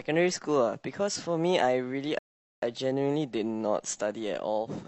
secondary school lah because for me I really I genuinely did not study at all